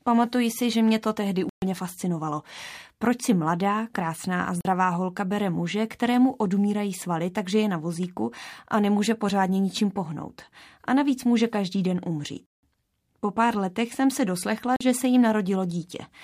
Pamatuji si, že mě to tehdy úplně fascinovalo. Proč si mladá, krásná a zdravá holka bere muže, kterému odumírají svaly, takže je na vozíku a nemůže pořádně ničím pohnout. A navíc může každý den umřít. Po pár letech jsem se doslechla, že se jim narodilo dítě